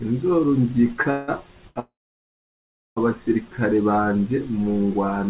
"Sinzorungika abasirikare banje mu ngwano